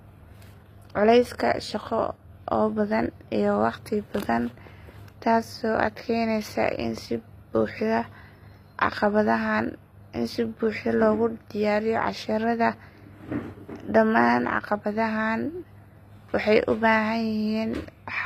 culayska shaqo oo badan iyo waqti xadidan taasoo adkeynaysa in si buuxda loogu diyaariyo casharrada. Dhamaan caqabadahan waxay u baahan yihiin